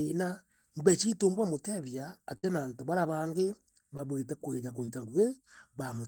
thiima, mbecha ii itiumba umuteethia atinu antu barea bangi babuiite kwija kwita ngugi